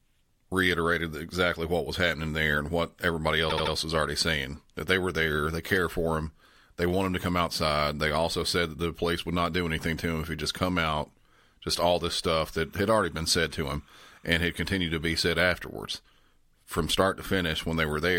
reiterated exactly what was happening there and what everybody else was already saying that they were there, they care for him, they want him to come outside. They also said that the police would not do anything to him if he just come out. Just all this stuff that had already been said to him and had continued to be said afterwards. From start to finish, when they were there,